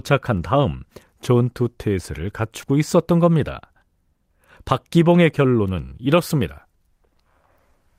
도착한 다음 전투 태세를 갖추고 있었던 겁니다. 박기봉의 결론은 이렇습니다.